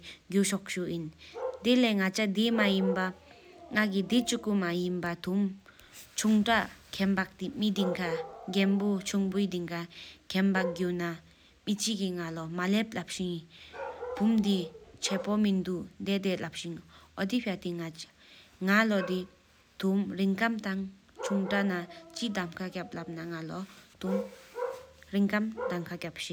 ་ཅུན་པོ་འོང་བཅོད་ཡངས་གཡུ་ལོ་ཐུམ་རིང་ཀམ་ཐ་དམ་ཁ་སྐྱབས་ལབ་ཨན་སྨད་ཅུ།